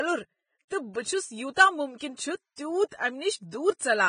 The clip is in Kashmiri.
زلُر تہٕ بہٕ چھس یوٗتاہ مُمكِن چھُ تیوٗت امہِ نش دوٗر ژلان۔